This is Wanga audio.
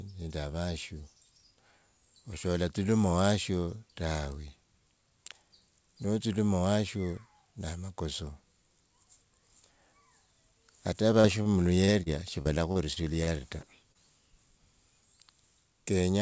nende avasho sholadhuluma owasho tawe nodhuluma owasho na makoso. Hata avasho mulueria shivalakhwelesia oluyali ta kenya